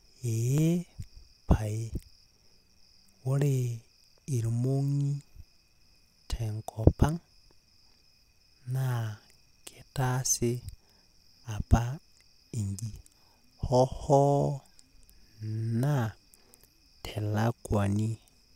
Eepae ore irmongi tenkop ang naa kitaasi apa inji hoo hoo naa telakwani